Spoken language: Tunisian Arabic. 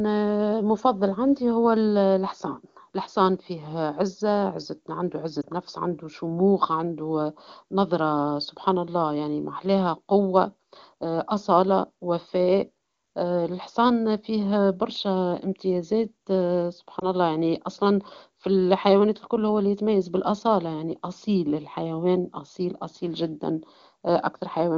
المفضل عندي هو الحصان ، الحصان فيه عزة ، عندو عزة نفس عندو شموخ عندو نظرة سبحان الله يعني محلاها قوة أصالة وفاء ، الحصان فيه برشا امتيازات سبحان الله يعني أصلا في الحيوانات الكل هو لي يتميز بالأصالة يعني، يعني أصيل الحيوان ، أصيل جدا ، أكثر حيوان عندي